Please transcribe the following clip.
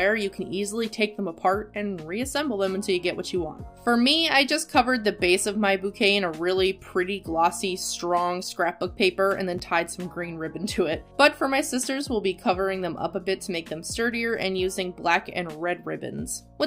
you can easily take them apart and reassemble them until you get what you want. For me, I just covered the base of my bouquet in a really pretty glossy, strong scrapbook paper and then tied some green ribbon to it. But for my sisters, we'll be covering them up a bit to make them sturdier and using black and red ribbons.